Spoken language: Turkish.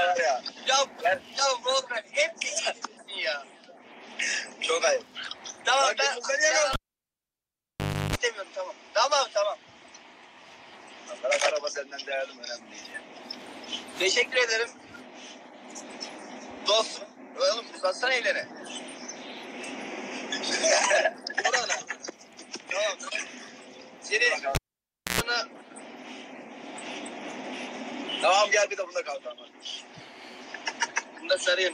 var ya. Ya, ben... ya Volkan hep bir iyisin ya. Çok ayıp. Tamam ben, ben, ben, istemiyorum tamam. Tamam tamam. Anahtar araba senden değerli önemli değil ya. Teşekkür ederim. Dostum. Oğlum uzatsana elini. Buradan. tamam. Seni sonra Tamam gel bir de bunda kalk ama. bunda sarı yanıyor